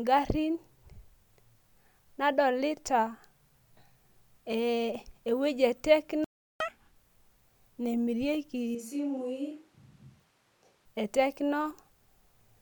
ingarin nadolita si eweuji e techno namirieki isimui e techno,